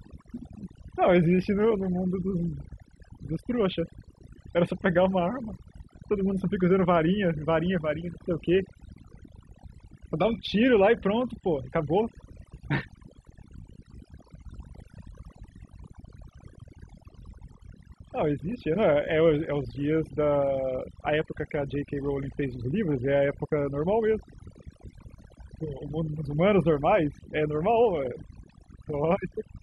Não, existe no, no mundo dos, dos trouxas. Era só pegar uma arma. Todo mundo só fica usando varinha, varinha, varinha, não sei o quê. Só dá um tiro lá e pronto, pô, acabou. Não, existe. Não, é, é o- é os dias da. A época que a J.K. Rowling fez os livros é a época normal mesmo. O o mundo dos humanos normais é normal, ué. Só isso aqui.